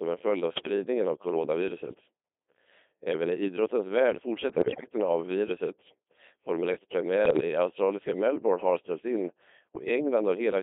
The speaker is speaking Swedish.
som en följd av spridningen av coronaviruset. Även i idrottens värld fortsätter effekterna av viruset. Formel 1-premiären i australiska Melbourne har ställts in och i England har hela